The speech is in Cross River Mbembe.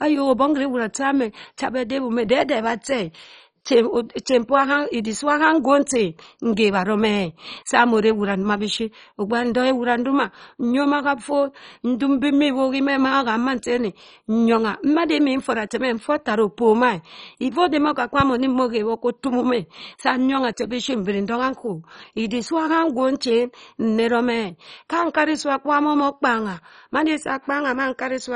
ayok o bong khere ewura cham e cha abeh debhum e. de edeh ebhak-che e. idik si iwa ham nwong chen nghabha domeh e. sa mo re ewura ndoma biship. Ogbe wani ntongha ewura ndoma, nyoma gha ffor, ndub mbin mi iwoghi maa ham mancheni. Nyongha madi imin nfora che meh nfot tara opomaeh iffa odeme oka-kwam inim ogheb okwo otumum e. Sa nyongha che biship mbri ntogha nghọk. idik si iwa ham ngwong chen nne romeh e. ma nkarisua kwu uwa monoh akpangha, madisa akangha nkarisua